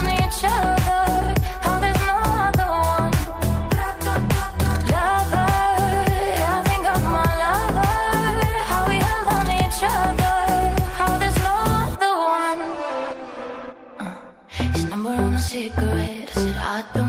cigarette I said I don't